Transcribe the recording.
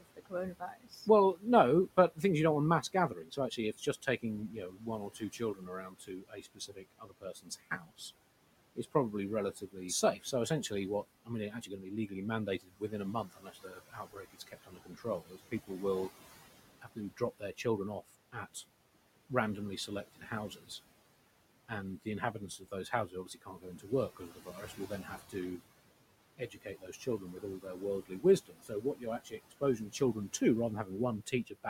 the coronavirus. Well, no, but the things you don't want mass gathering. So actually, if it's just taking you know one or two children around to a specific other person's house. It's probably relatively safe. So essentially, what I mean, it's actually going to be legally mandated within a month, unless the outbreak is kept under control, is people will have to drop their children off at randomly selected houses, and the inhabitants of those houses obviously can't go into work because of the virus, will then have to educate those children with all their worldly wisdom. So, what you're actually exposing children to, rather than having one teacher